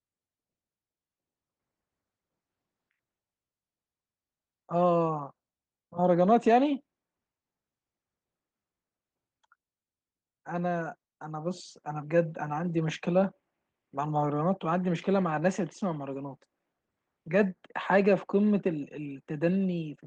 اه مهرجانات يعني انا انا بص انا بجد انا عندي مشكله مع المهرجانات وعندي مشكله مع الناس اللي بتسمع مهرجانات بجد حاجه في قمه ال- التدني في